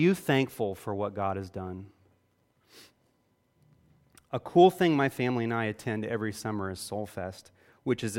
you thankful for what God has done? A cool thing my family and I attend every summer is Soulfest, which is